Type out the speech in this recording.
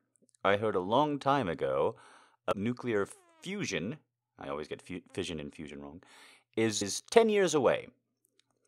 I heard a long time ago nuclear fusion I always get fu- fission and fusion wrong is is 10 years away